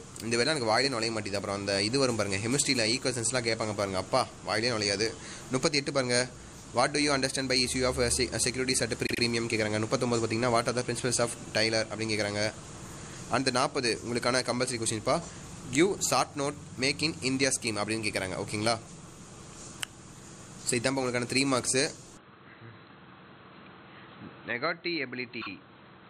இந்த வேலை எனக்கு வாயிலே நுழைய மாட்டேது அப்புறம் அந்த இது வரும் பாருங்கள் ஹெமிஸ்ட்ரியில் ஈக்குவேஷன்ஸ்லாம் கேட்பாங்க பாருங்கள் அப்பா வாயிலே நுழையாது முப்பத்தி எட்டு பாருங்கள் what do you understand by issue of security at premium கேட்குறாங்க முப்பத்தொம்பது பார்த்தீங்கன்னா what are the principles of Taylor அப்படின்னு கேட்குறாங்க அந்த நாற்பது உங்களுக்கான கம்பல்சரி கொஸ்டின்ப்பா give short note make in India scheme அப்படின்னு கேட்குறாங்க ஓகேங்களா ஸோ இதான் உங்களுக்கான த்ரீ மார்க்ஸு நெகாட்டி எபிலிட்டி